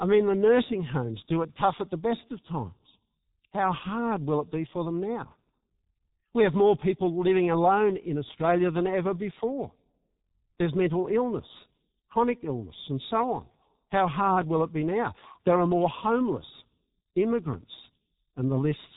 I mean, the nursing homes do it tough at the best of times. How hard will it be for them now? We have more people living alone in Australia than ever before. There's mental illness chronic illness, and so on. How hard will it be now? There are more homeless, immigrants, and the list